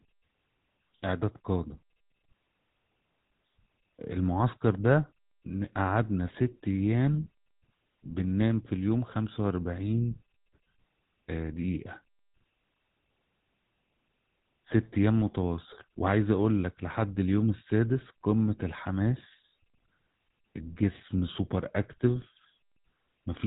اعداد قادة المعسكر ده ن- قعدنا ست ايام بننام في اليوم 45 آه، دقيقة ست ايام متواصل وعايز اقول لك لحد اليوم السادس قمة الحماس الجسم سوبر اكتف